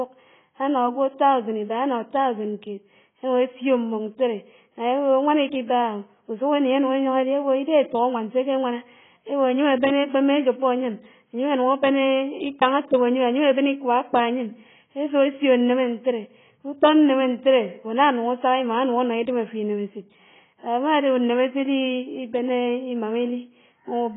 ánó ágwò túisín íbá ánó táùsín kéd énùñ ésiò mbàk ñtéré. and éwò áwán íkíbáhá, ùsùk íní énùm̃ éyóñ édí ébò ídéhé étòk ánwán séké éáná. éwó ányém ábén ékpémé ájùbó ányém. ányém ánùñ ábén íkáñ átòb ányém. ányém ábén íkwá ákpá ányém. ésùk èsiò ñnémé ñtéré, ùtó ñnémé ñtéré áfò ná nùñ ásák ímám ánùñ ánó ídém áfò ínémésít Ámádé ñnémé sídí béné ímám íli ánùn áwù ùbá